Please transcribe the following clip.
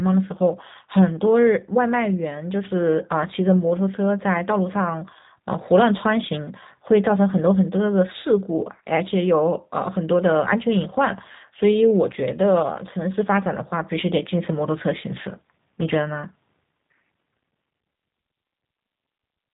忙的时候，很多日外卖员就是啊、骑着摩托车在道路上啊、胡乱穿行，会造成很多很多的事故，而且有呃很多的安全隐患。所以我觉得城市发展的话，必须得禁止摩托车行驶，你觉得呢？